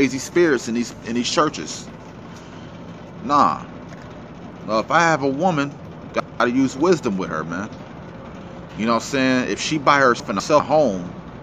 spirits in these in these churches. Nah. Now, if I have a woman, gotta use wisdom with her, man. You know what I'm saying? If she by herself in a home